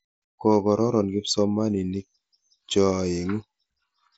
Kororon kipsomaninik cho aeng'u.